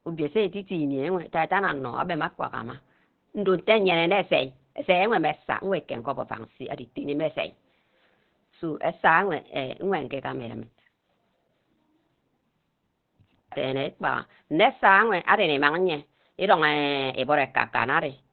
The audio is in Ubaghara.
obio esen di-diri enwe edan dani onor abbe mmeh akwa gama ndowo nte yene sai sai wor mmeh eseh nweke ngob ovack nse ari itene mmeh esai, so eseh enwe nwe ngigama ireme danne ikpaha nne eseha enwe ari nni-mang enye irung eh iburu aka kan enwe